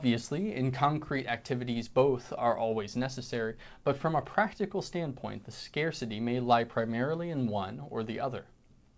Obviously, in concrete activities, both are always necessary, but from a practical standpoint, the scarcity may lie primarily in one or the other,